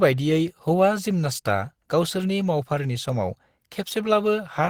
बायदियै हौवा जिम्नास्टा गावसोरनि मावफारिनि समाव खेबसेब्लाबो